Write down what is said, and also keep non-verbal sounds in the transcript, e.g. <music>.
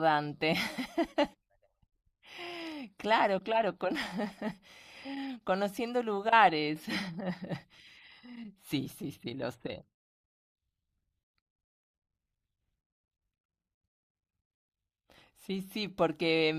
rodante. <laughs> Claro, claro, con... <laughs> conociendo lugares. <laughs> Sí, sí, sí, lo sé. Sí, sí, porque,